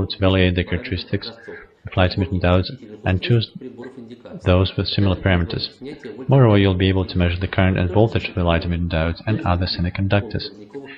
to evaluate the characteristics of light emission diodes and choose those with similar parameters. Moreover, you'll be able to measure the current and voltage of the light emitting diodes and other semiconductors.